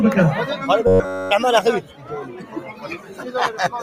خیلی